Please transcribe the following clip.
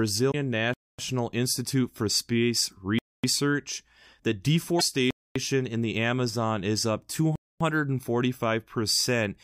Brazilian National Institute for Space Research, the deforestation in the Amazon is up 245%